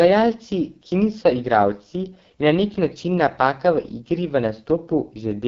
ustvarjalci, ki niso igralci, je na nek način napaka v igri, v nastopu, že